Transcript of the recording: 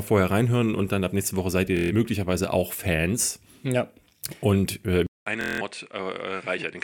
vorher reinhören und dann ab nächste Woche seid ihr möglicherweise auch Fans. Ja. Und äh, wir einen Mord äh, reicher. Den